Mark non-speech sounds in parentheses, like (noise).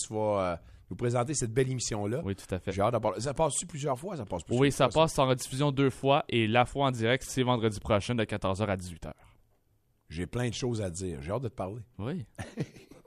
tu vas. Euh, vous présenter cette belle émission-là. Oui, tout à fait. J'ai hâte parler. Ça passe-tu plusieurs fois? Ça passe plusieurs oui, ça passe en rediffusion deux fois et la fois en direct, c'est vendredi prochain de 14h à 18h. J'ai plein de choses à dire. J'ai hâte de te parler. Oui. (laughs)